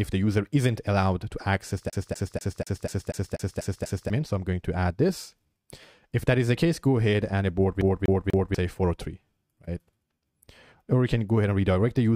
if the user isn't allowed to access the admin. So I'm going to add this. If that is the case, go ahead and abort with, say 403, right? Or you can go ahead and redirect the user,